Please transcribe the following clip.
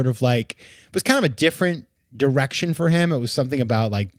of like, it was kind of a different direction for him. It was something about like